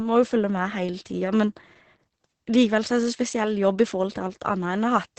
må jo følge med heile tida, men likevel så er det så spesiell jobb i forhold til alt anna en har hatt.